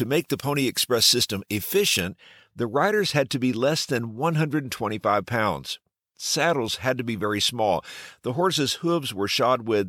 make the Pony Express system efficient, the riders had to be less than 125 pounds. Saddles had to be very small. The horses' hooves were shod with